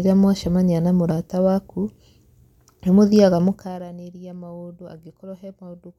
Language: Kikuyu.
rĩrĩa mwacemania na mũrata waku, nĩ mũthiaga mũkaranĩria maũndũ angĩkorwo he maũndũ